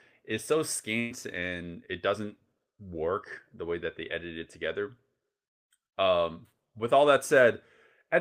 is so scant and it doesn't work the way that they edited it together. Um, with all that said, at